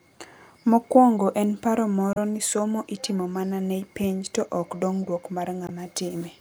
Mokwongo en paro moro ni somo itimo mana ne penj to ok dongruok mar ng'ama time.